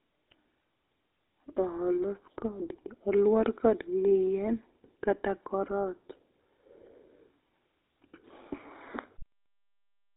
to olos kodgi, oluor kodgi yien kata kor ot.